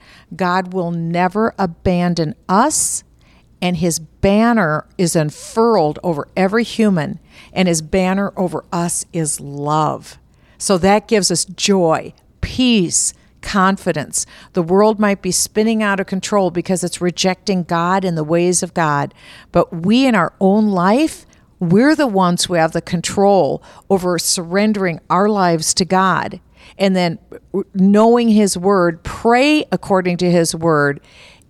God will never abandon us and his banner is unfurled over every human, and his banner over us is love. So that gives us joy, peace, confidence. The world might be spinning out of control because it's rejecting God and the ways of God, but we in our own life, we're the ones who have the control over surrendering our lives to God and then knowing His Word, pray according to His Word,